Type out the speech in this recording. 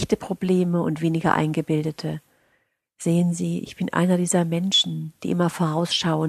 echte Probleme und weniger eingebildete. Sehen Sie, ich bin einer dieser Menschen, die immer vorausschauend